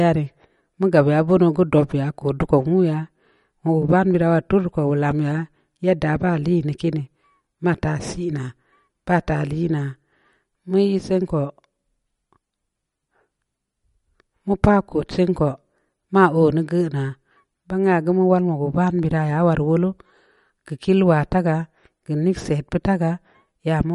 daya rii, mu gabya beuno geu dobyaa, kod di ko wuya, wogu van buraa ruu woa rii ko lamya, yedda baa liin di kini, ma taa siinaa. baa aa liinaa, mu yi sen ko, mu pah kod sen ko, maa oo neh geunaa, bangya geu mu wal wogu van beuraa ya tu ruu waraa wolu, keu kill waa taga, geu nyidset beu taa gaa, ya mu